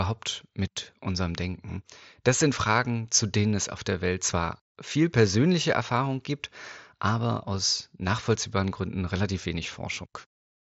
überhaupt mit unserem Denken? Das sind Fragen, zu denen es auf der Welt zwar viel persönliche Erfahrung gibt, aber aus nachvollziehbaren Gründen relativ wenig Forschung.